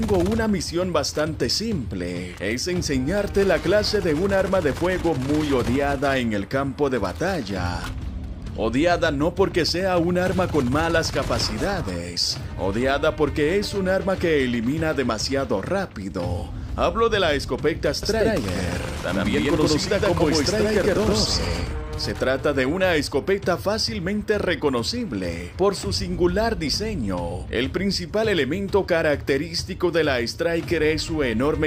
una misión bastante simple. Es enseñarte la clase de un arma de fuego muy odiada en el campo de batalla. Odiada no porque sea un arma con malas capacidades, odiada porque es un arma que elimina demasiado rápido. Hablo de la escopeta Striker, también conocida como Striker 12. Se trata de una escopeta fácilmente reconocible por su singular diseño. El principal elemento característico de la Striker es su enorme